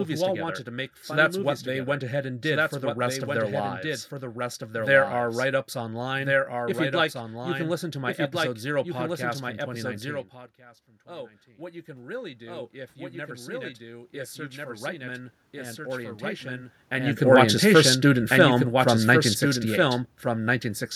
who all wanted to make funny movies together, so that's what they went ahead and did for the rest of their lives. There are write ups online. If you'd like, you can listen to my Episode Zero podcast from 2019. Oh, what you can really do if you've never seen it is search for Reitman and orientation, and you can watch his first student film from 1968.